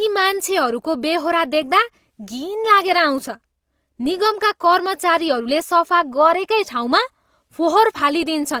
यी मान्छेहरूको बेहोरा देख्दा घिन लागेर आउँछ। निगमका कर्मचारीहरूले सफा गरेकै ठाउँमा फोहोर फालिदिन्छन्।